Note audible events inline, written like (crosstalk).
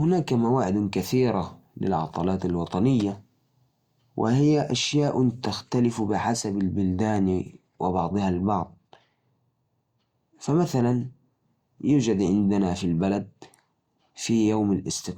السعودية العطلات الوطنية الرئيسية تشمل عيد الفطر، عيد الأضحى، واليوم الوطني. (noise) عيد الفطر يختلف موعده حسب رؤيه الهلال، وعادة يستمر حوالي ثلاثة أيام، وعيد الأضحى أيضاً يختلف